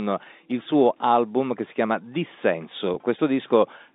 il suo album che si chiama Dissenso. Questo disco